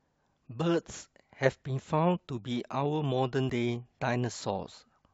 birds have been found to be our modernday dinosaurs